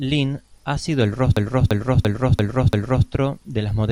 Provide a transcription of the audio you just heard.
Lynn ha sido el rostro de las